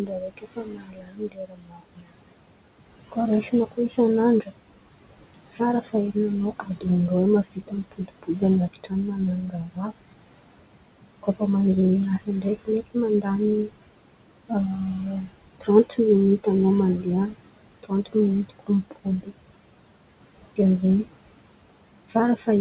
raiky efa malan̈y ora maromaro e. Kô rain̈iny kà isan'andra farafahilin̈y adin̈y aroe eo efa mavita mipodipody an̈aty tran̈o man̈ano rahara fo. Kô fa mandeha miasa ndraiky mety mandan̈y tranty miniota an̈ao mandeha, tranty miniota koa mipody dikanizeny farafahelin̈y